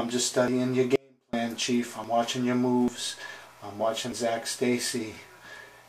I'm just studying your game plan, Chief. I'm watching your moves. I'm watching Zac Stacy.